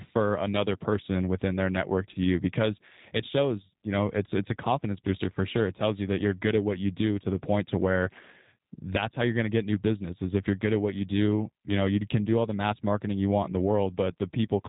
refer another person within their network to you because it shows, you know, it's, it's a confidence booster for sure. It tells you that you're good at what you do to the point to where, that's how you're going to get new business is if you're good at what you do you know you can do all the mass marketing you want in the world but the people